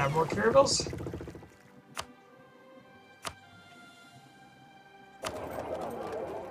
more Caravels.